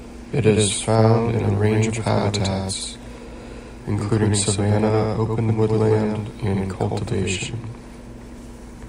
It is found in a range of habitats including savanna, open woodland, and cultivation.